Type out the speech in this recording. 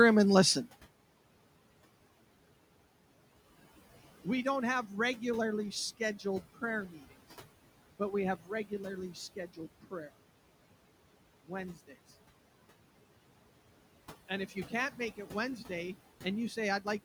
Him and listen. We don't have regularly scheduled prayer meetings, but we have regularly scheduled prayer Wednesdays. And if you can't make it Wednesday and you say, I'd like